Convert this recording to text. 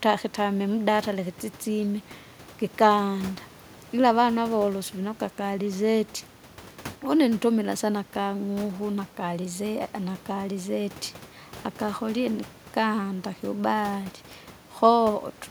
utakitame mda leke tsisime, kikaanda. Ila avana volusi vonoka karizeti, une ntumila sana kang'uhu na karize- anakarizeti. Akakorie ndikukanda kiubali, koo